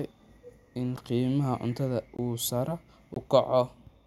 in qiimaha cuntada uu sare u kaco.